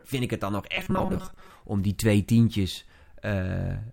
Vind ik het dan nog echt nodig om die twee tientjes eh,